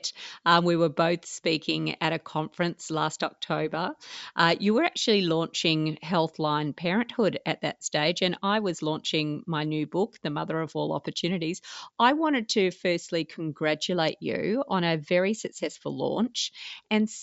Um, we were both speaking at a conference last October. Uh, you were actually launching Healthline Parenthood at that stage, and I was launching my new book, The Mother of All Opportunities. I wanted to firstly congratulate you on a very successful launch. And